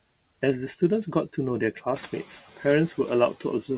as the students got to know their classmates parents were allowed to observe